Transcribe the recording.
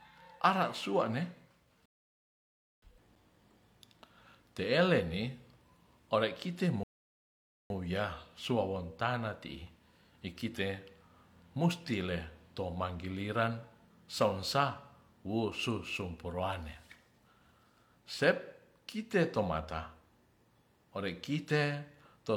ara suane te'eleni ore kitemuwiya suwawentanati ikite mustile tomanngiliran saunsa wu susumpuruane sep kite tomata ore' kite